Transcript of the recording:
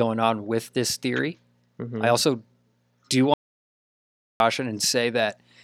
going on with this theory mm-hmm. i also do want caution and say that